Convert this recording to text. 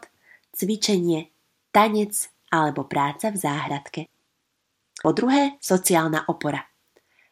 cvičenie, tanec alebo práca v záhradke. Po druhé, sociálna opora.